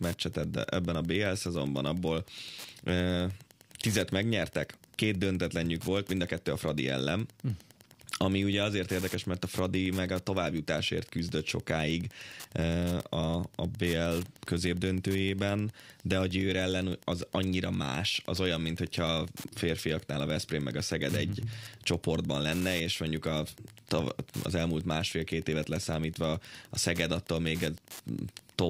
meccset ebben a BL szezonban, abból tizet megnyertek, két döntetlenjük volt, mind a kettő a Fradi ellen. Hm ami ugye azért érdekes, mert a Fradi meg a továbbjutásért küzdött sokáig a, a BL középdöntőjében, de a Győr ellen az annyira más, az olyan, mint hogyha a férfiaknál a Veszprém meg a Szeged egy mm-hmm. csoportban lenne, és mondjuk a az elmúlt másfél-két évet leszámítva a Szeged attól még egy top